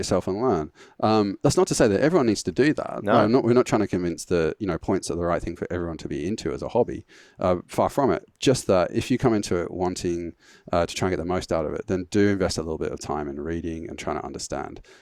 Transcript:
yourself and learn. Um, that's not to say that everyone needs to do that. No. Not, we're not trying to convince that you know points are the right thing for everyone to be into as a hobby. Uh, far from it. Just that if you come into it wanting uh, to try and get the most out of it, then do invest a little bit of time in reading and trying to understand